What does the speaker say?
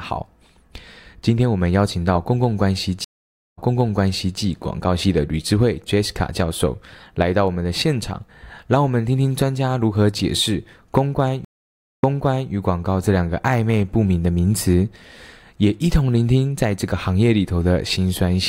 好。今天我们邀请到公共关系暨广告系的吕智慧 （Jessica） 教授来到我们的现场，让我们听听专家如何解释公关与广告这两个暧昧不明的名词，也一同聆听在这个行业里头的辛酸